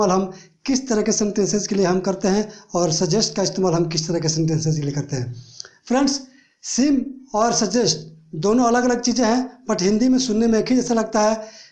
हम किस तरह के सेंटेंसेज के लिए हम करते हैं और सजेस्ट का इस्तेमाल हम किस तरह के सेंटेंसेज के लिए करते हैं फ्रेंड्स सिम और सजेस्ट दोनों अलग अलग चीज़ें हैं बट हिंदी में सुनने में एक ही जैसा लगता है